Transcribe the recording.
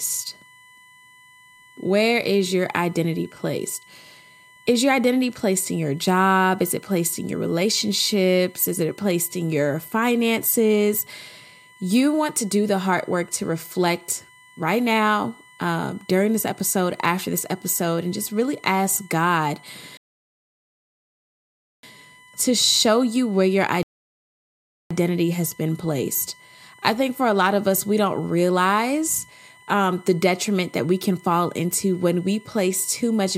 Where is your identity placed? Is your identity placed in your job? Is it placed in your relationships? Is it placed in your finances? You want to do the hard work to reflect right now, um, during this episode, after this episode, and just really ask God to show you where your identity has been placed. I think for a lot of us, we don't realize um, the detriment that we can fall into when we place too much